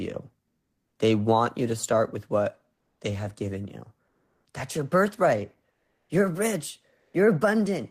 you. They want you to start with what they have given you. That's your birthright. You're rich. You're abundant.